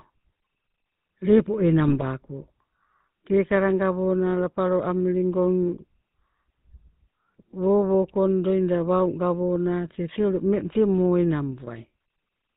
lepo enang bako. Peekala gawona lapalo amiligong woo wookong loida wau gawana tete ule ummeng tee moo enangbuai,